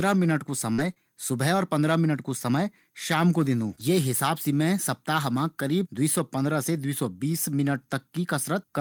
मिनट सुबह और पंद्रह मिनट शाम कू समय देंदु। ये हिसाब से मैं सप्ताह मा दो सौ पंद्रह से दो सौ बीस मिनट कसरत